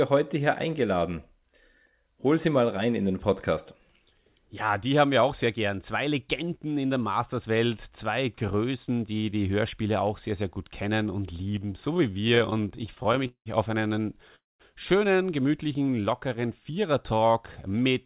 wir heute hier eingeladen. Hol sie mal rein in den Podcast. Ja, die haben wir auch sehr gern. Zwei Legenden in der Masters-Welt, zwei Größen, die die Hörspiele auch sehr, sehr gut kennen und lieben, so wie wir. Und ich freue mich auf einen schönen, gemütlichen, lockeren Vierer-Talk mit